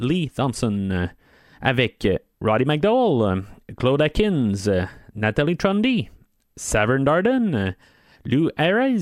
Lee Thompson, avec euh, Roddy McDowell, euh, Claude Atkins, Natalie Trundy, Savern Darden, Lou Ayres,